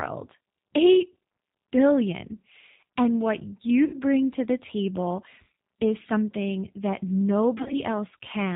world. 8 billion. And what you bring to the table is something that nobody else can.